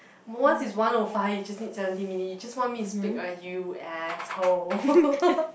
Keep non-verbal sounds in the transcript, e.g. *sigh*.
once it's one O five you just need seventeen minute you just want me to speak right you asshole *laughs*